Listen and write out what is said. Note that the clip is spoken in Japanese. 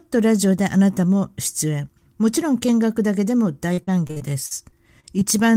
とラジオであなたも出演もちろん見学だけでも大歓迎です一番